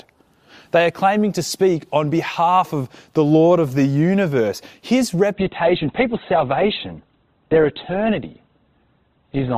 They are claiming to speak on behalf of the Lord of the universe, his reputation, people's salvation. Their eternity is